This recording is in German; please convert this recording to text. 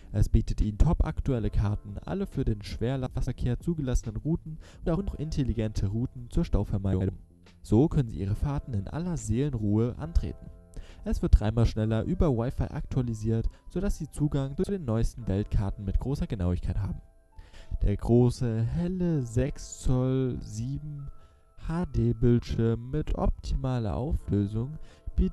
Es bietet Ihnen topaktuelle Karten, alle für den Schwerlastverkehr zugelassenen Routen und auch intelligente Routen zur Stauvermeidung. So können Sie Ihre Fahrten in aller Seelenruhe antreten. Es wird dreimal schneller über Wi-Fi aktualisiert, sodass Sie Zugang zu den neuesten Weltkarten mit großer Genauigkeit haben. Der große, helle 6 Zoll 7 HD-Bildschirm mit optimaler Auflösung